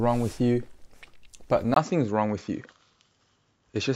wrong with you, but nothing's wrong with you. It's just